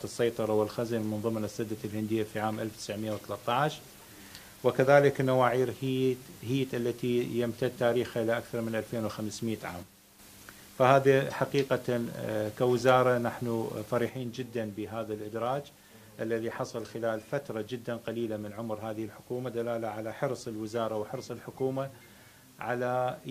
السيطرة والخزن من ضمن السدة الهندية في عام 1913 وكذلك نواعير هيت, هيت التي يمتد تاريخها إلى أكثر من 2500 عام فهذا حقيقة آه، كوزارة نحن فرحين جدا بهذا الإدراج الذي حصل خلال فترة جدا قليلة من عمر هذه الحكومة دلالة على حرص الوزارة وحرص الحكومة على